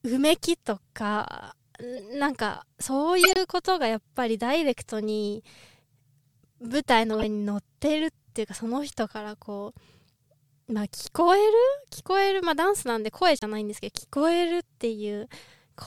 うめきとかなんかそういうことがやっぱりダイレクトに舞台の上に乗ってるっていうかその人からこうまあ聞こえる聞こえるまあダンスなんで声じゃないんですけど聞こえるっていう